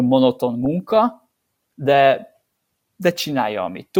monoton munka, de, de csinálja, amit